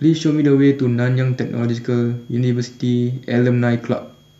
please show me the way to Nanyang Technological University Alumni Club